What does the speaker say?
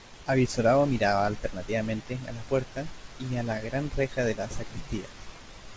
avizorado miraba alternativamente a la puerta y a la gran reja de la sacristía.